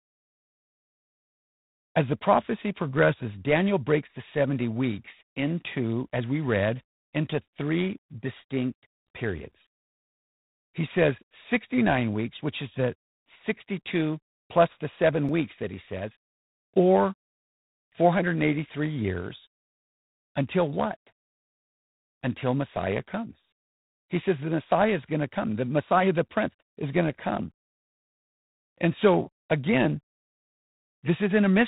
As the prophecy progresses, Daniel breaks the 70 weeks into, as we read, into three distinct periods. He says 69 weeks, which is the 62 plus the seven weeks that he says, or 483 years until what? Until Messiah comes. He says the Messiah is going to come. The Messiah, the Prince, is going to come. And so, again, this isn't a